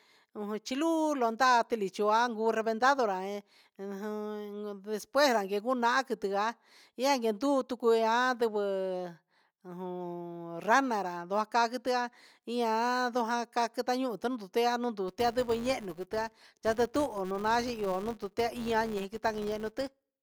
chiluu londaa tilichua cuu reventado ra despus ra ye gunahan quitia yen guenduu tucuia ndivɨ rana ra ndoo caa quitia ia ndoo jaan quitia uhun un ndia un ndia tia tuho nunaan chi un ndoo ti.